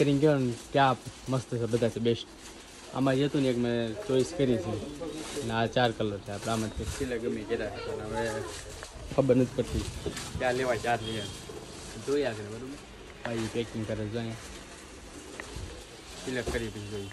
કરીને કહો ને ક્યાં મસ્ત છે બધા છે બેસ્ટ આમાં જતું ને એક મેં ચોઈસ કરી છે અને આ ચાર કલર છે આપણે આમાંથી છેલ્લે ગમે કર્યા હવે ખબર નથી પડતી ક્યાં લેવા ચાર લેવા જોયા કરે બરાબર પછી પેકિંગ કરે જોઈએ સિલેક્ટ કરી પછી